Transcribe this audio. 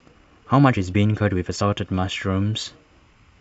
how much is Beancurd with Assorted Mushrooms